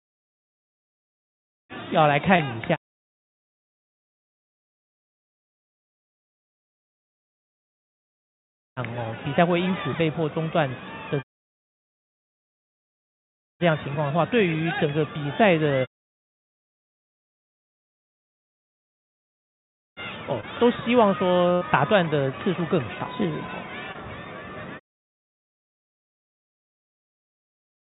要来看影像。哦，比赛会因此被迫中断的这样情况的话，对于整个比赛的哦，都希望说打断的次数更少。是。